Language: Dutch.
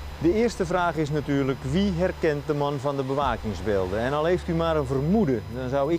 De eerste vraag is natuurlijk wie herkent de man van de bewakingsbeelden. En al heeft u maar een vermoeden, dan zou ik